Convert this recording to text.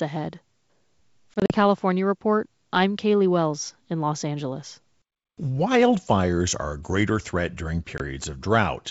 ahead. For the California Report, I'm Caleigh Wells in Los Angeles. Wildfires are a greater threat during periods of drought,